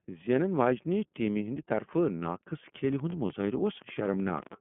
زینن واجنہ ٹیمہ ہنٛد طرفہٕ ناقص کھیلہ ہُند مظٲہرٕ اوس شرمناک۔